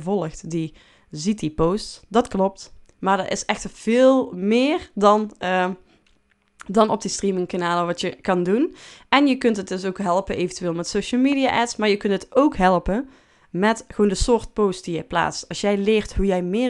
volgt, die ziet die post. Dat klopt. Maar er is echt veel meer dan, eh, dan op die streamingkanalen wat je kan doen. En je kunt het dus ook helpen, eventueel met social media ads. Maar je kunt het ook helpen met gewoon de soort post die je plaatst. Als jij leert hoe jij meer